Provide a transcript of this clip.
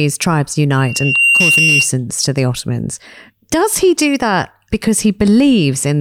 these tribes unite and cause a nuisance to the Ottomans. Does he do that because he believes in